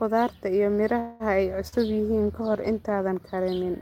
khudaarta iyo miraha ay cusub yihiin ka hor intaadan karinin.